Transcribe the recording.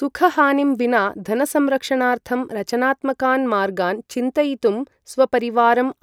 सुखहानिं विना धनसंरक्षणार्थं रचनात्मकान् मार्गान् चिन्तयितुं स्वपरिवारम्